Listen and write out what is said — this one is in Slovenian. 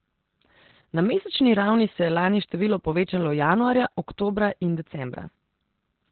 Na mesečni ravni se je lani število povečalo januarja, oktobra in decembra.